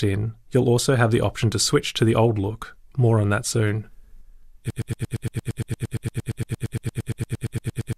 in, you'll also have the option to switch to the old look, more on that soon. If